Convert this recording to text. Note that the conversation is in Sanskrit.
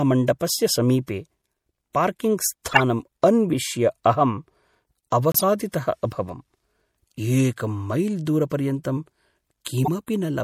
समीपे पार्किङ्ग्स्थानम् अन्विष्य अहम् अवसादितः अभवम्, एकं मैल् दूरपर्यन्तं किमपि न